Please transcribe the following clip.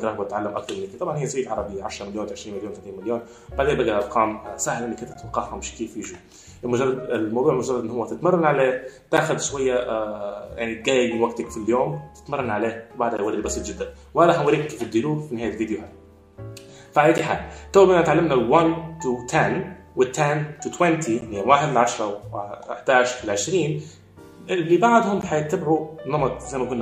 انت راح تتعلم اكثر من كده طبعا هي زي العربيه 10 مليون 20 مليون 30 مليون بعدين بقى ارقام سهله انك تتوقعها مش كيف يجوا مجرد الموضوع مجرد ان هو تتمرن عليه تاخذ شويه آه، يعني دقائق من وقتك في اليوم تتمرن عليه وبعدها يوري بسيط جدا وانا حوريك كيف تديروه في نهايه الفيديو هذا فعلى اي حال تو بما تعلمنا 1 تو 10 وال 10 تو 20 يعني 1 ل 10 و 11 ل 20 اللي بعدهم حيتبعوا نمط زي ما قلنا